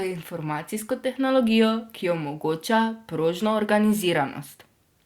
informacijsko tehnologijo, ki omogoča prožno organiziranost.